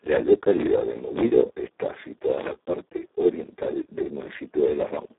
La localidad de Muguiro está situada en la parte oriental del municipio de Larráun.